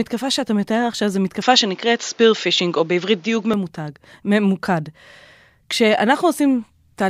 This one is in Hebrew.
המתקפה שאתה מתאר עכשיו זו מתקפה שנקראת ספיר פישינג, או בעברית דיוג ממותג, ממוקד. כשאנחנו עושים תהליך